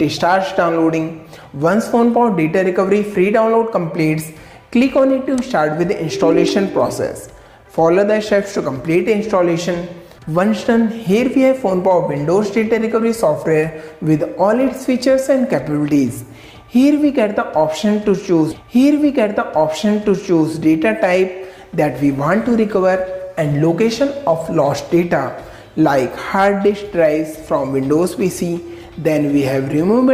starts downloading. Once power data recovery free download completes, click on it to start with the installation process. Follow the steps to complete installation. Once done, here we have FonePaw Windows data recovery software with all its features and capabilities. Here we get the option to choose data type that we want to recover and location of lost data like hard disk drives from Windows PC. Then we have removable